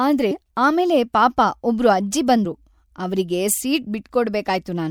ಆದ್ರೆ ಆಮೇಲೆ ಪಾಪ ಒಬ್ರು ಅಜ್ಜಿ ಬಂದ್ರು, ಅವ್ರಿಗೆ ಸೀಟ್‌ ಬಿಟ್ಟ್‌ಕೊಡ್ಬೇಕಾಯ್ತು ನಾನು.